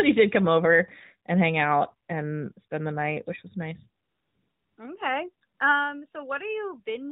did come over and hang out and spend the night, which was nice. Okay. Um, so what are you binging